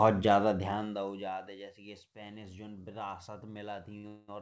बहुत ज्यादा ध्यान दाओ जात है। जैसे कि स्पैनिश जोन विरासत मिल्लत ही और